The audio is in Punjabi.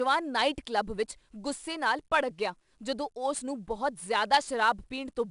ਨਾਈਟ ਕਲੱਬ ਵਿੱਚ ਗੁੱਸੇ ਨਾਲ ਭੜਕ ਗਿਆ ਜਦੋਂ ਉਸ ਨੂੰ ਬਹੁਤ ਜ਼ਿਆਦਾ ਸ਼ਰਾਬ ਪੀਣ ਤੋਂ